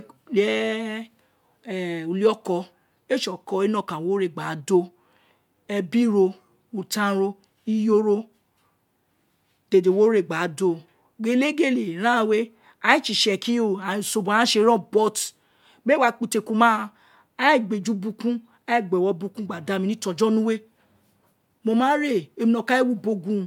re ivi-oko ēē se oko we nokan wo re gba do ebi ro utan ro iye ro dede wo re gbāā do gelegele ina ghan we oghan esi itsekiri aghan usobo owuni ghan se but mēē wa kpa itekun kpa ma aghan ā ēē gba eju bukun ā ēē gba ewo bukuru gba da mi ni to ojo nuise mo ma re emi nokan revo ubogun